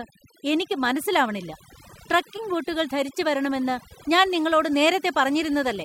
എനിക്ക് മനസ്സിലാവണില്ല. ട്രെക്കിംഗ് ബൂട്ടുകൾ ധരിച്ച് വരണം എന്ന് ഞാൻ നിങ്ങളോട് നേരത്തെ പറഞ്ഞിരുന്നതല്ലേ ?